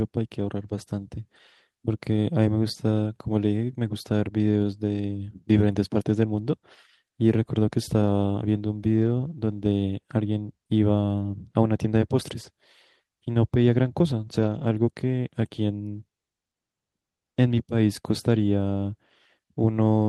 Europa hay que ahorrar bastante. Porque a mí me gusta, como le dije, me gusta ver videos de diferentes partes del mundo Y recuerdo que estaba viendo un video donde alguien iba a una tienda de postres y no pedía gran cosa. O sea, algo que aquí en, en mi país costaría unos